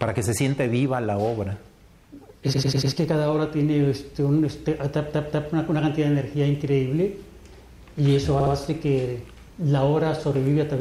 Para que se siente viva la obra. Es que cada obra tiene este, este, una, una, cantidad de energía increíble y eso hace que la obra sobrevive a través